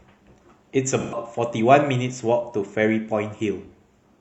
it's about forty one minutes' walk to Fairy Point Hill